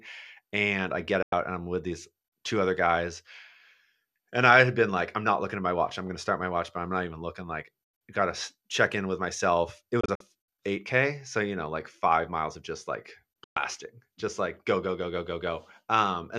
and I get out and I'm with these two other guys. And I had been like, I'm not looking at my watch. I'm going to start my watch, but I'm not even looking. Like, got to check in with myself. It was a 8K. So, you know, like five miles of just like blasting, just like go, go, go, go, go, go. Um, and